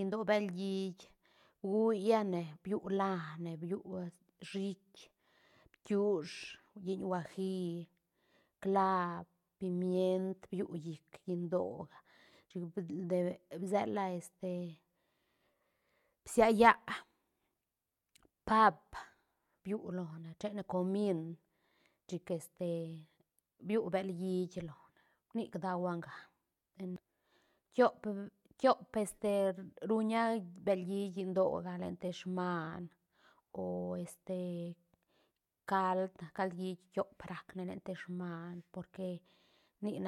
llindó bel hiit bgu llane viu lane viu shiiht, bkiush lliñ huaji, claab, pimient, viu llic llindóga bsisela este bsia yä, paap viu loga chene comín, chic este viu bel hiit lone nic da hua nga tiop- tiop este ruña bel hiit llindóga len te smaan o este cald- cald hiit tiop racne len te smaan porque nic